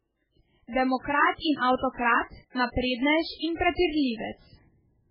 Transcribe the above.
Demokrat in avtokrat, naprednež in prepirljivec.